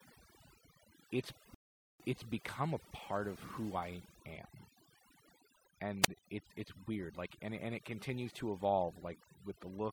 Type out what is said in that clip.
it's it's become a part of who I am and it's it's weird like and and it continues to evolve like with the look